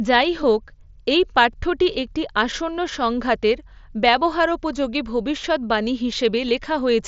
যাইহোক, এই পাঠ্যটি একটি আসন্ন সংঘাতের ব্যবহারোপযোগী ভবিষ্যদ্বাণী হিসাবে লেখা হয়েছিল।